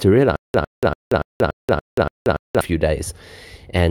to realize few days. And